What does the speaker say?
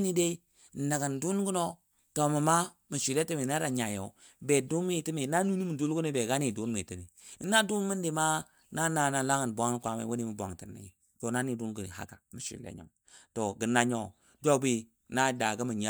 gəni n nəgən doon gəno mə swile təmɨ na jan yai yo be duun mɨ təmɨ na nonɨ mə doL gə nt begani duum mi təmi. Na doon məndi na na na langən bwangən kwaaamai wunima bwangaɨənei nanɨ doon gɨ mə swilenyo. gə nan yo, juwabwɨ na daa gə mə